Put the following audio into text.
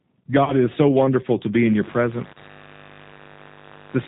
God, it is so wonderful to be in your presence, to